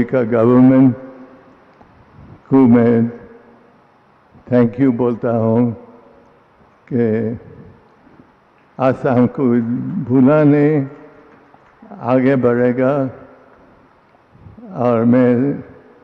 का गवर्नमेंट को मैं थैंक यू बोलता हूँ कि आसाम को भूला नहीं आगे बढ़ेगा और मैं